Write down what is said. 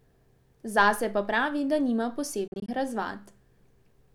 Zase pa pravi, da nima posebnih razvad.